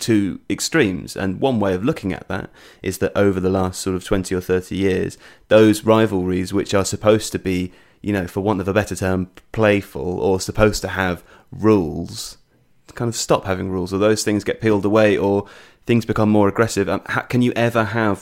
two extremes. And one way of looking at that is that over the last sort of twenty or thirty years, those rivalries, which are supposed to be, you know, for want of a better term, playful or supposed to have rules, kind of stop having rules, or those things get peeled away, or things become more aggressive. Um, how, can you ever have